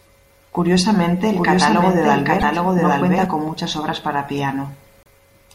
Curiosamente, el catálogo de D’Albert no cuenta con muchas obras para piano.